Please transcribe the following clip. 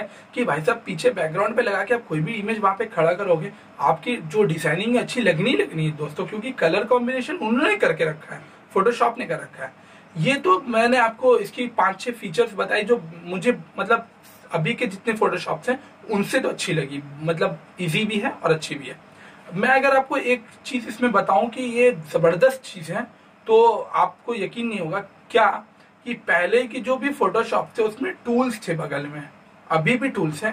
कि भाई साहब पीछे बैकग्राउंड पे लगा के आप कोई भी इमेज वहाँ पे खड़ा करोगे आपकी जो डिजाइनिंग है अच्छी लगनी लगनी है दोस्तों क्योंकि कलर कॉम्बिनेशन उन्होंने करके रखा है फोटोशॉप ने कर रखा है ये तो मैंने आपको इसकी पांच छह फीचर्स बताई जो मुझे मतलब अभी के जितने फोटोशॉप्स हैं उनसे तो अच्छी लगी मतलब इजी भी है और अच्छी भी है मैं अगर आपको एक चीज़ इसमें बताऊं कि ये ज़बरदस्त चीज़ है तो आपको यकीन नहीं होगा क्या कि पहले की जो भी फोटोशॉप थे उसमें टूल्स थे बगल में अभी भी टूल्स हैं